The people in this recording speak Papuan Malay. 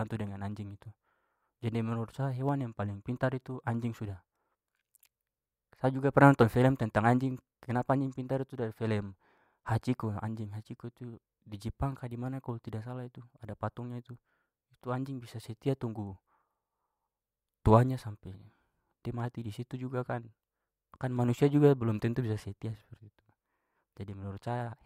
dengan anjing itu. Jadi menurut saya hewan yang paling pintar itu anjing sudah. Sa juga pernah nonton film tentang anjing- kenapa anjing pintar itu dari film haciko, anjing haciko tu- di jepang ka dimana kalau tidak salah itu, ada patungnya itu. Itu anjing bisa setia tunggu tuannya sampai dia mati di situ juga kan- kan manusia juga belum tentu bisa setia seperti itu. Jadi menurut saya